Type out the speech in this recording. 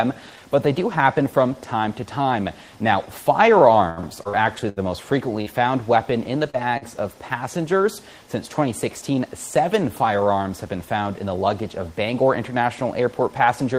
but they do happen from time to time. Now, firearms are actually the most frequently found weapon in the bags of passengers. Since 2016, seven firearms have been found in the luggage of Bangor International Airport passengers,